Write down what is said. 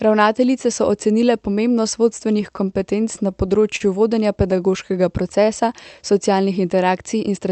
Ravnateljice so ocenile pomembnost vodstvenih kompetenc na področju vodenja pedagoškega procesa, socialnih interakcij in